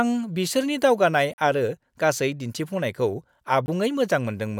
आं बिसोरनि दावगानाय आरो गासै दिन्थिफुंनायखौ आबुङै मोजां मोनदोंमोन।